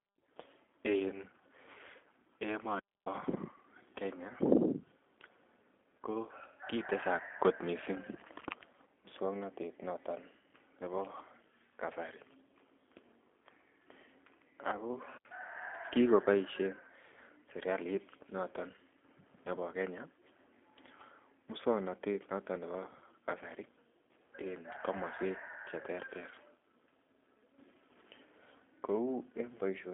En emoni bo Kenya ko kitesak kot missing muswongnotet noton nebo kasari ako kikiboisien serkalit noton nebo Kenya muswongnotet noton nebo kasari en komoswek cheterter kou en boisionik